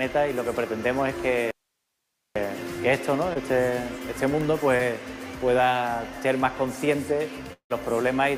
planeta y lo que pretendemos es que, esto, ¿no? este, este mundo, pues pueda ser más consciente los problemas y